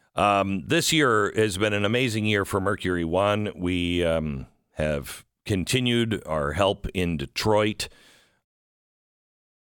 Um, this year has been an amazing year for Mercury One. We um, have continued our help in Detroit um, by